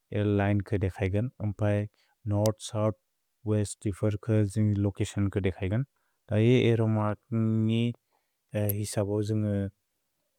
Airline क दे फै गन्। अम्पए नोर्थ्, सोउथ्, वेस्त्, इफर् क जिन्ग लोचतिओन् क दे फै गन्। द इ अर्रोव् मर्किन्ग् इ इस बोजुन्ग्